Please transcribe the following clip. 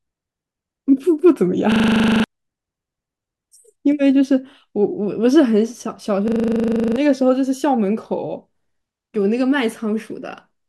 不不怎么样，因为就是我我我是很小小学那个时候就是校门口有那个卖仓鼠的。